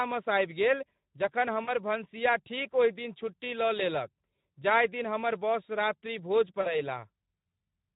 तामस आबि गेल जखन हमर भनसिया ठीक ओहि दिन छुट्टी लऽ लेलक जाहि दिन हमर बॉस रात्रि भोज आएलाह ।